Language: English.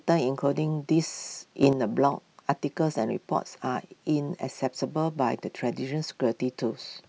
including these in A blogs articles and reports are inaccessible by the traditional security tools